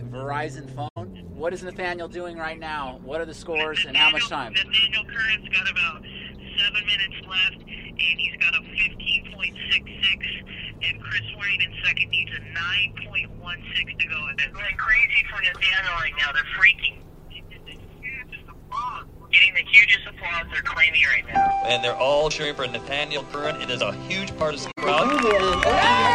Verizon phone. What is Nathaniel doing right now? What are the scores and how much time? Nathaniel Curran's got about seven minutes left, and he's got a 15.66, and Chris Wayne in second needs a 9.16 to go. It's going crazy for Nathaniel right now. They're freaking. Getting the hugest applause they're claiming right now and they're all cheering for Nathaniel Curran. It is a huge partisan crowd.